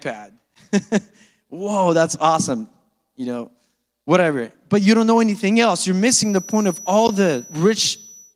iPad. Whoa, that's awesome. You know, whatever. But you don't know anything else. You're missing the point of all the rich